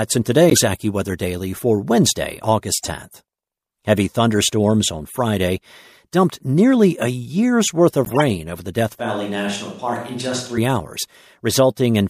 That's in today's AccuWeather Daily for Wednesday, August 10th. Heavy thunderstorms on Friday dumped nearly a year's worth of rain over the Death Valley National Park in just three hours, resulting in